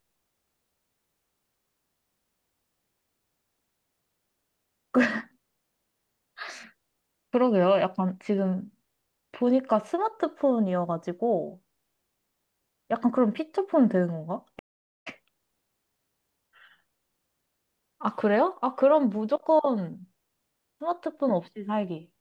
그러게요. 약간 지금 보니까 스마트폰이어가지고, 약간 그럼 피처폰 되는 건가? 아, 그래요? 아, 그럼 무조건 스마트폰 없이 살기.